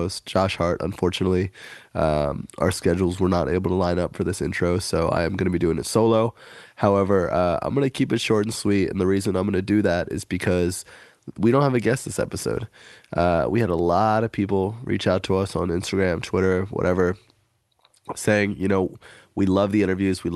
host, Josh Hart. Unfortunately, um, our schedules were not able to line up for this intro, so I am going to be doing it solo. However, uh, I'm going to keep it short and sweet, and the reason I'm going to do that is because we don't have a guest this episode. Uh, we had a lot of people reach out to us on Instagram, Twitter, whatever, saying, you know, we love the interviews, we